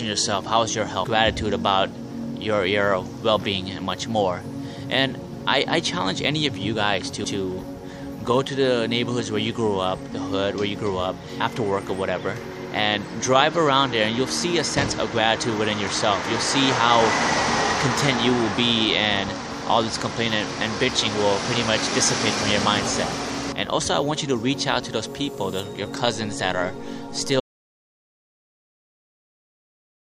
yourself how's your health gratitude about your your well-being and much more and I, I challenge any of you guys to, to go to the neighborhoods where you grew up, the hood where you grew up, after work or whatever, and drive around there and you'll see a sense of gratitude within yourself. You'll see how content you will be and all this complaining and bitching will pretty much dissipate from your mindset. And also I want you to reach out to those people, the, your cousins that are still see